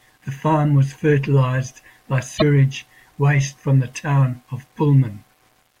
The farm was fertilized by sewage waste from the town of Pullman.